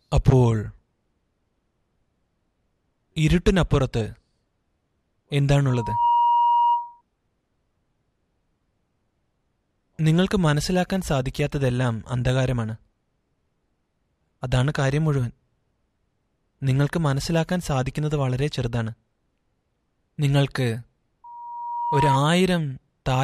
അപ്പോൾ ഇരുട്ടിനപ്പുറത്ത് എന്താണുള്ളത് നിങ്ങൾക്ക് മനസ്സിലാക്കാൻ സാധിക്കാത്തതെല്ലാം അന്ധകാരമാണ് അതാണ് കാര്യം മുഴുവൻ നിങ്ങൾക്ക് മനസ്സിലാക്കാൻ സാധിക്കുന്നത് വളരെ ചെറുതാണ് നിങ്ങൾക്ക് ഒരായിരം